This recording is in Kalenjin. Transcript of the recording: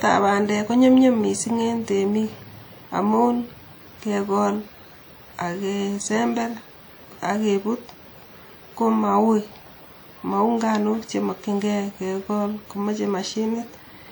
bandek ko nyumnyum mising en temiik amun kekol ak kesember ak keput komauui mau nganok chemakchinkei kekol komachei mashinit,